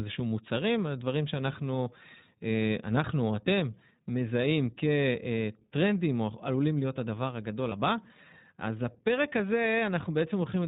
איזשהו מוצרים, דברים שאנחנו, אה, אנחנו או אתם, מזהים כטרנדים או עלולים להיות הדבר הגדול הבא. אז הפרק הזה אנחנו בעצם הולכים